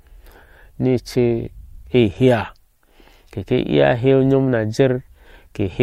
ni eche ehea keke iyea a hɛɛi unyem ni ajer ke hei